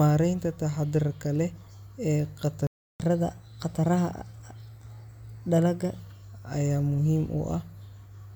Maareynta taxadarka leh ee khataraha dalagga ayaa muhiim u ah